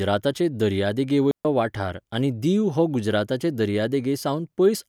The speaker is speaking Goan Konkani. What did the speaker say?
गुजराताचे दर्यादेगे वयलो वाठार आनी दीव हो गुजराताचे दर्यादेगे सावन पयस